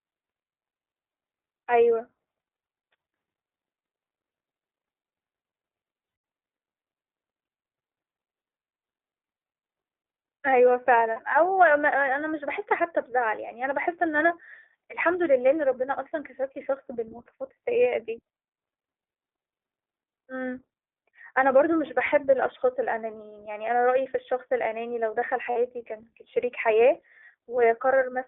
ايوه ايوه فعلا او ما انا مش بحس حتى بزعل يعني انا بحس ان انا الحمد لله ان ربنا اصلا كشف لي شخص بالمواصفات السيئه دي امم انا برضو مش بحب الاشخاص الانانيين يعني انا رايي في الشخص الاناني لو دخل حياتي كان شريك حياه وقرر